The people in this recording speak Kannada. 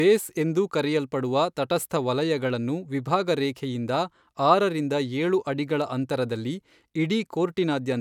ಬೇಸ್ ಎಂದು ಕರೆಯಲ್ಪಡುವ ತಟಸ್ಥ ವಲಯಗಳನ್ನು ವಿಭಾಗ ರೇಖೆಯಿಂದ ಆರರಿಂದ ಏಳು ಅಡಿಗಳ ಅಂತರದಲ್ಲಿ ಇಡೀ ಕೋರ್ಟಿನಾದ್ಯಂತ